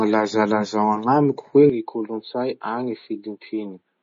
Mba lazalazao agnamiko hoe ny kolotsay agny Filimpiny?